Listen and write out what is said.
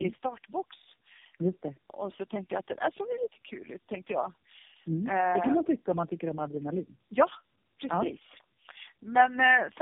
i startbox. Just det. Och så tänkte jag att det där såg ju lite kul ut, tänkte jag. Mm. Eh, det kan man tycka om man tycker om adrenalin. Ja, precis. Ja. Men eh, sen